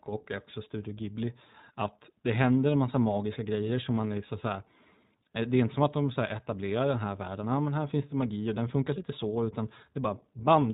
och också Studio Ghibli. Att det händer en massa magiska grejer som man liksom så här. Eh, det är inte som att de så etablerar den här världen, ja men här finns det magi och den funkar lite så, utan det bara bam,